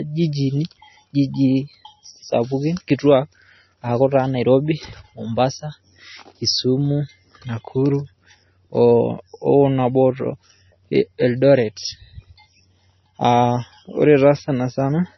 jijini ,jiji sapukin kituaak aaku taa Nairobi, Mombasa Kisumu, Nakuru o Eldoret . Aa ore taa sanasana